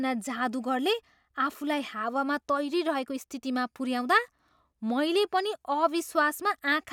जादुगरले आफूलाई हावामा तैरिरहेको स्थितिमा पुऱ्याउँदा मैले पनि अविश्वासमा आँखा